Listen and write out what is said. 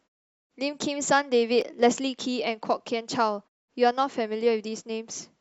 Lim Kim San David Leslie Kee and Kwok Kian Chow you are not familiar with these names